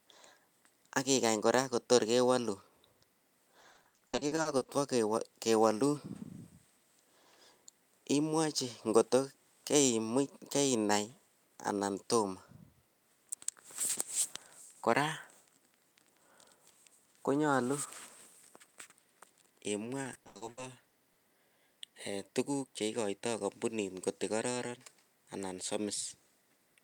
akikany koraa Kotor kewalun ayikakotwa kwlewalun imwachi kot kotkokainai anan Tomo kora konyalu imwaa akobo tuguk cheikata kambunit kot ko kararan anan Samis